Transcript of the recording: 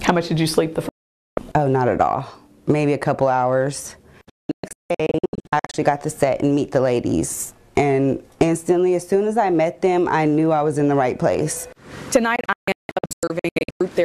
How much did you sleep the first Oh, not at all. Maybe a couple hours. The next day, I actually got to set and meet the ladies. And instantly, as soon as I met them, I knew I was in the right place. Tonight, I am observing a group